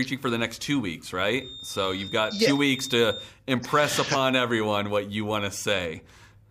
preaching for the next two weeks, right? So you've got yeah. two weeks to impress upon everyone what you want to say.